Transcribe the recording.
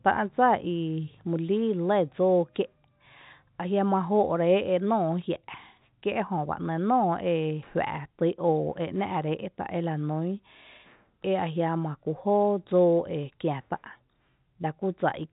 tá’ dsa imy líi lɇ dsóo kié’ ajiama’ joo’ ere é’ nóoó ejiä’ kí ejö bá nɇɇ’ nóoó ejuⱥ tý oo enⱥ’ re é’ e la nún e ajiama’ ku jó dsóo ekiä tá’, lakú dsa i